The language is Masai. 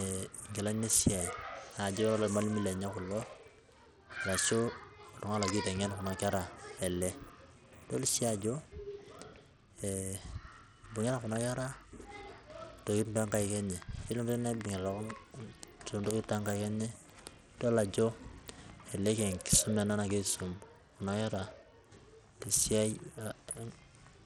nkilani esiai naa kajo kormalimui lenye ilo arashu oltungani egira aitengen kuna kera ele. Dol sii ajo mbungita kuna kera ntokitin too nkaik enye ore kuna tokitin naibungita too nkaik enye nidol ajo elelek aa e nkisuma ena nagirae aasum kuna kera te esiai nagira